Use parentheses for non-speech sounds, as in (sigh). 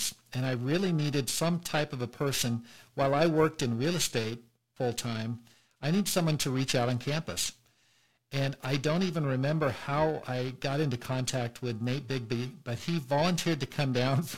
And I really needed some type of a person. While I worked in real estate full time, I need someone to reach out on campus. And I don't even remember how I got into contact with Nate Bigbee, but he volunteered to come down (laughs) for